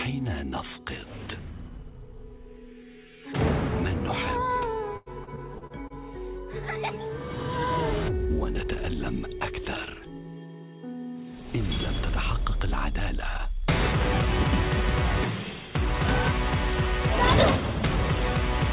حين نفقد من نحب ونتألم أكثر إن لم تتحقق